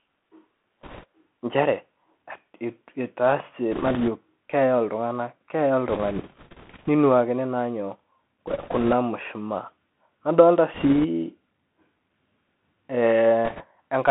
inchere etaase matejo keeya ltungana, keeya oltungani neinuaakini naa nyoo, kuna imushumaa, nadolita sii